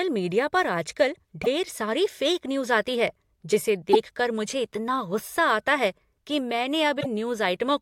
media पर आजकल ढेर सारी फेक न्यूज आती है जिसे देख कर मुझे इतना गुस्सा आता है कि मैंने अब इन न्यूज आइटमों